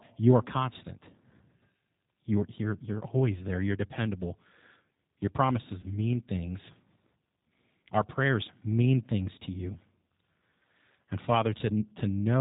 you are constant. You're, you're, you're always there. You're dependable. Your promises mean things. Our prayers mean things to you. And Father, to, to know